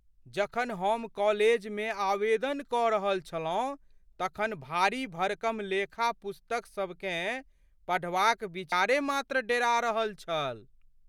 जखन हम कॉलेजमे आवेदन कऽ रहल छलहुँ तखन भारी भरकम लेखा पुस्तकसभकेँ पढ़बाक विचारे मात्र डेरा रहल छल।